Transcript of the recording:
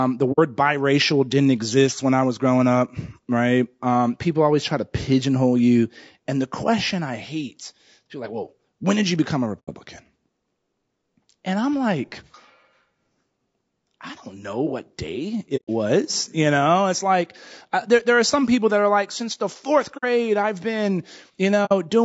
Um, the word biracial didn't exist when I was growing up, right? Um, people always try to pigeonhole you. And the question I hate, you're like, well, when did you become a Republican? And I'm like, I don't know what day it was. You know, it's like uh, there, there are some people that are like, since the fourth grade, I've been, you know, doing